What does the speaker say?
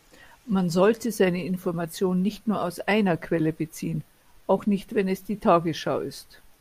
Man sollte seine Informationen nicht nur aus einer Quelle beziehen, auch nicht wenn es die Tagesschau ist.